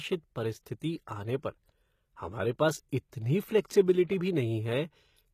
परिस्थिति आने पर हमारे पास इतनी फ़्लेक्सिबिलिटी भी नहीं है